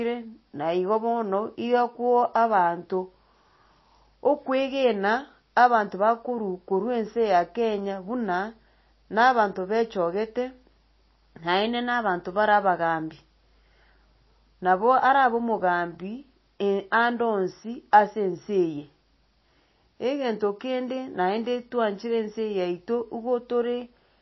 naigo bono iga kwo abanto okwegena abanto bakorwa korwa ense ya kenya buna na abanto baechogete naende na abanto bare abagambi. Nabo arabe omogambi e ande onsi ase ense eye. nto kende naende twaanchire ense yaito igo tore